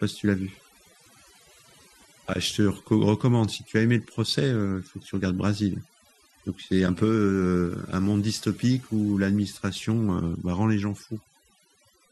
pas si tu l'as vu. Ah, je te reco- recommande. Si tu as aimé le procès, euh, il faut que tu regardes Brasil. Donc c'est un peu euh, un monde dystopique où l'administration euh, bah, rend les gens fous.